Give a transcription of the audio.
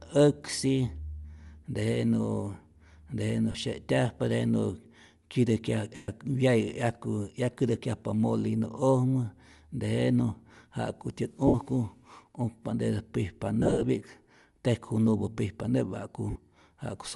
äksi, tejenä tejenä sye'tyajpa, tejenä kyatäjkyaj yak wyaye yak 'yak'kätäjkyajpa molinu'ojmä', tejenä ja'kutyät ujku ukpante'tät pijpa nä'pi'k tekjunupä pijpa nä'pi'k ja'ku ja'ku